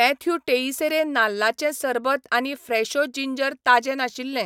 Matthew Teixeira नाल्लाचें सरबत आनी फ्रेशो जिंजर ताजें नाशिल्ले.